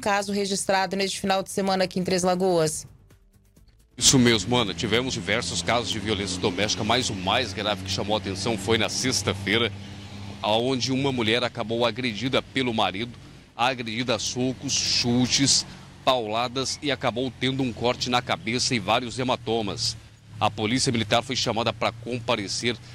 caso registrado neste final de semana aqui em Três Lagoas. Isso mesmo, Ana. Tivemos diversos casos de violência doméstica, mas o mais grave que chamou a atenção foi na sexta-feira, onde uma mulher acabou agredida pelo marido, agredida a socos, chutes, pauladas e acabou tendo um corte na cabeça e vários hematomas. A polícia militar foi chamada para comparecer